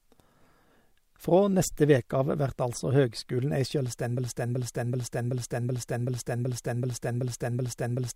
Frå neste veke av vert altså høgskulen ei sjølvstendig